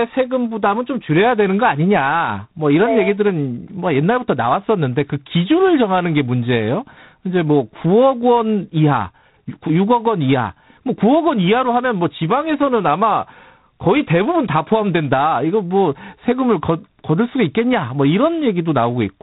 세금 부담은 좀 줄여야 되는 거 아니냐. 뭐 이런 네. 얘기들은 뭐 옛날부터 나왔었는데 그 기준을 정하는 게 문제예요. 이제 뭐 9억 원 이하, 6억 원 이하. 뭐 9억 원 이하로 하면 뭐 지방에서는 아마 거의 대부분 다 포함된다. 이거 뭐 세금을 거, 거둘 수가 있겠냐. 뭐 이런 얘기도 나오고 있고.